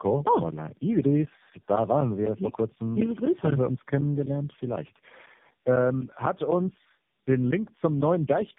Oh. Hola, Idris, da waren wir vor kurzem. Liebe Grüße. Haben wir uns kennengelernt, vielleicht. Ähm, hat uns den Link zum neuen